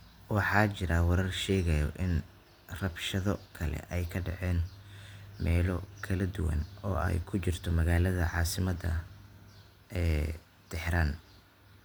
Waxaa jira warar sheegaya in rabshado kale ay ka dhaceen meelo kala duwan oo ay ku jirto magaalada caasimadda ah ee Tehran.